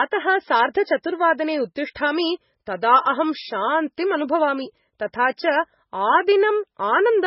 प्रातः सार्धचतुर्वादने उत्तिष्ठामि तदा अहं शान्तिम् अनुभवामि, तथा च आदिनम् आनन्दम्